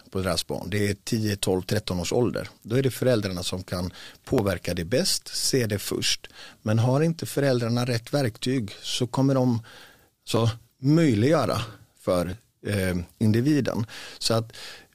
på deras barn, det är 10, 12, 13 års ålder, då är det föräldrarna som kan påverka det bäst, se det först. Men har inte föräldrarna rätt verktyg så kommer de så möjliggöra för eh, individen. Så att